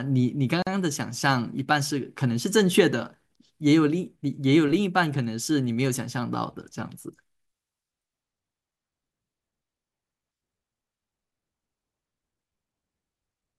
你你刚刚的想象一半是可能是正确的。也有另也有另一半可能是你没有想象到的这样子。